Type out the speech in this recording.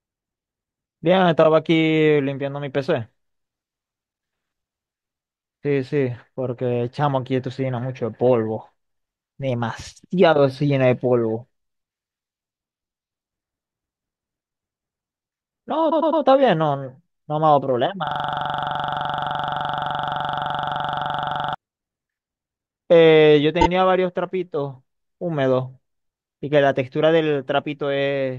bien, estaba aquí limpiando mi PC. Sí, sí, porque chamo aquí esto se llena mucho de polvo. Demasiado se llena de polvo. No, está bien, no, no no me ha dado problema, Eh, yo tenía varios trapitos húmedos y que la textura del trapito es,